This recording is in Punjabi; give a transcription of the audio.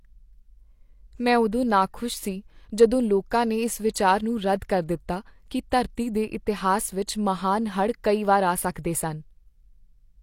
ਮੈਂ ਉਦੋਂ ਨਾਖੁਸ਼ ਸੀ ਜਦੋਂ ਲੋਕਾਂ ਨੇ ਇਸ ਵਿਚਾਰ ਨੂੰ ਰੱਦ ਕਰ ਦਿੱਤਾ ਕਿ ਧਰਤੀ ਦੇ ਇਤਿਹਾਸ ਵਿੱਚ ਮਹਾਨ ਹੜ੍ਹ ਕਈ ਵਾਰ ਆ ਸਕਦੇ ਸਨ।